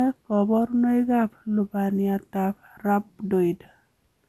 koborunoikab lubaniatab Rhabdoid.